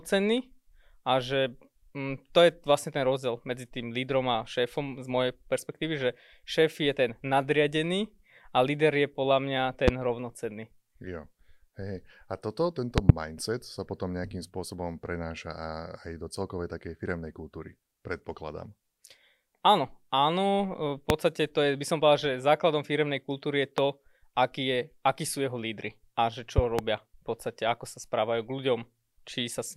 rovnocenní a že Mm, to je vlastne ten rozdiel medzi tým lídrom a šéfom z mojej perspektívy, že šéf je ten nadriadený a líder je podľa mňa ten rovnocenný. Jo. hey. A toto, tento mindset sa potom nejakým spôsobom prenáša aj do celkovej takej firemnej kultúry, predpokladám. Áno, áno, e, v podstate to je, by som povedal, že základom firemnej kultúry je to, aký, je, aký sú jeho lídry a že čo robia v podstate, ako sa správajú k ľuďom, či sa